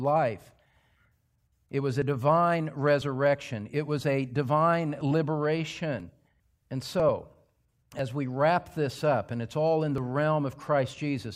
life. It was a divine resurrection, it was a divine liberation. And so, as we wrap this up, and it's all in the realm of Christ Jesus